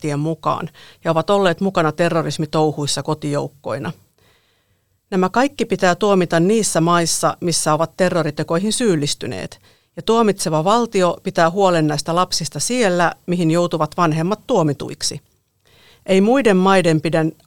mukaan ja ovat olleet mukana terrorismitouhuissa kotijoukkoina. Nämä kaikki pitää tuomita niissä maissa, missä ovat terroritekoihin syyllistyneet, ja tuomitseva valtio pitää huolen näistä lapsista siellä, mihin joutuvat vanhemmat tuomituiksi – ei muiden maiden pidä